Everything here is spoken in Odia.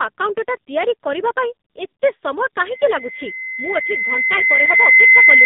ଆକାଉଣ୍ଟଟା ତିଆରି କରିବା ପାଇଁ ଏତେ ସମୟ କାହିଁକି ଲାଗୁଛି? ମୁଁ ଏଠି ଘଣ୍ଟାଏ ପରେ ହବ ଅପେକ୍ଷା କଲିଣି!